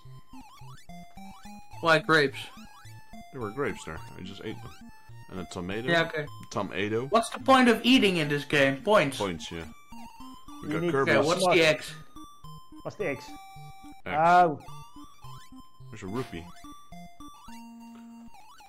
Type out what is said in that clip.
Why grapes? There were grapes there. I just ate them. And a tomato. Yeah, okay. Tomato. What's the point of eating in this game? Points. Points, yeah. We you got Okay, what's the X? What's the X? Oh. There's a rupee.